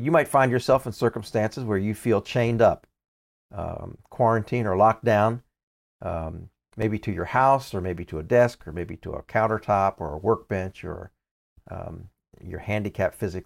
you might find yourself in circumstances where you feel chained up, um, quarantined or locked down, um, maybe to your house or maybe to a desk or maybe to a countertop or a workbench or um, you're handicapped physically